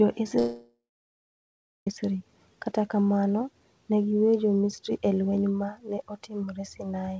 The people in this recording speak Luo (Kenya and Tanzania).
Jo-Israel Jo-Misri, kata kamano, ne giweyo Jo-Misri e lweny ma ne otimore Sinai.